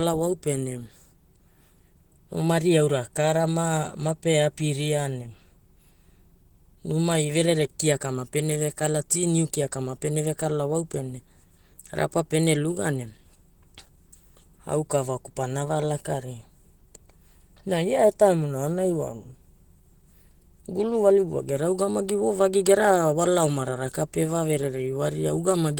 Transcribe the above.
waupene mari aura kaara mape apiria ne numai verere kiaka mapene vekala, teaniu kiaka numai mapene vekala waupene rapa pene luga ne aukavaku pana valakaria. Na ia etaimuna aonai wa gulugvaligu wa gera ugamagi voovagi gera wala omara raka pe vaverere iwaria ugamagira